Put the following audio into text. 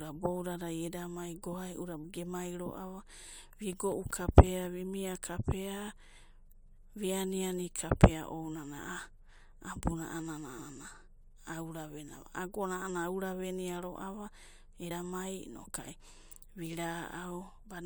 iboudadai eda'mai, goae'uda gemai roava vi go'u kapea vi'mia kapea, vi'aniani kapea ounanai nana a'a abuna a'anana a'anana abuna auraverua'roava agona auraveni eda mai, vi'rau badinana